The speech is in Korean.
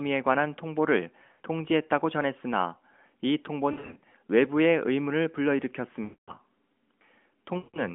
혐의에 관한 통보를 통지했다고 전했으나 이 통보는 외부의 의문을 불러일으켰습니다. 통보는